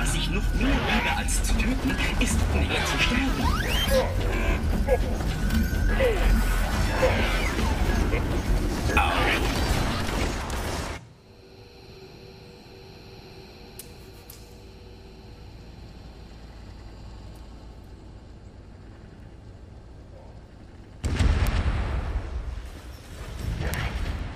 was ich noch mehr liebe als zu töten, ist